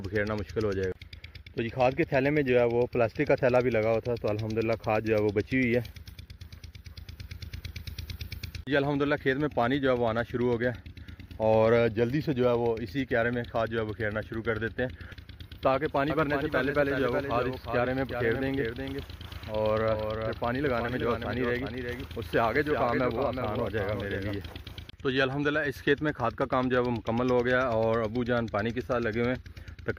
वो बखेरना मुश्किल हो जाएगा तो ये खाद के थैले में जो है वो प्लास्टिक का थैला भी लगा हुआ था तो अलहमदिल्ला खाद जो है वो बची हुई है जी अलहमदिल्ला खेत में पानी जो है वो आना शुरू हो गया और जल्दी से जो है वो इसी क्यारे में खाद जो है बखेरना शुरू कर देते हैं ताकि पानी भरने से पहले पहले जो है वो खाद इस क्यारे में बखेर देंगे और फिर पानी लगाने में जो आसानी रहेगी उससे आगे जो काम है वो आसान हो जाएगा मेरे लिए तो ये अलहमदिल्ला इस खेत में खाद का काम जो है वो मुकम्मल हो गया और अबू जान पानी के साथ लगे हुए हैं